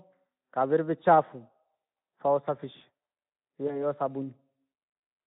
kaviri vichafu, koosafisha hiyohiyo sabuni,